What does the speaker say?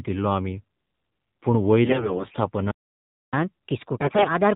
घेतिल्लो आमी, पूण वयल्या वेवस्थापनान किस्कुटाचोय आदार